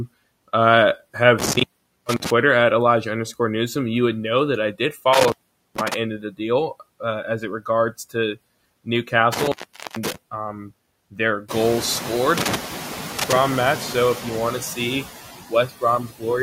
uh, have Twitter at Elijah underscore Newsom, you would know that I did follow end of the deal uh, as it regards to Newcastle um, their goals scored Brom match. So if you want to see West Brom's glorious